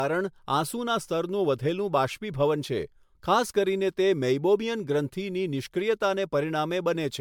કારણ આંસુના સ્તરનું વધેલું બાષ્પીભવન છે, ખાસ કરીને તે મેઇબોમિયન ગ્રંથિની નિષ્ક્રિયતાને પરિણામે બને